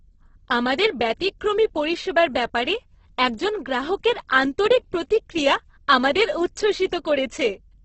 আমাদের ব্যতিক্রমী পরিষেবার ব্যাপারে একজন গ্রাহকের আন্তরিক প্রতিক্রিয়া আমাদের উচ্ছ্বসিত করেছে।